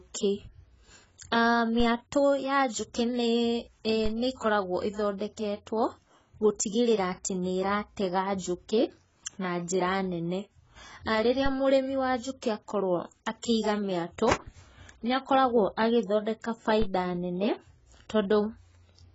njũkĩ. aah mĩatũ ya njũkĩ nĩĩ nĩĩkoragwo ĩthondeketwo gũtigĩrĩra atĩ nĩ ĩratega njũkĩ na njĩra nene. Rĩrĩa mũrimĩ wa njũkĩ akorwo akĩiga mĩatũ, nĩakoragwo agĩthondeka bainda nene tondũ